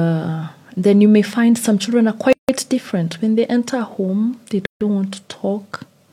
Uh, then you may find some children are quite different. When they enter home, they don't want to talk.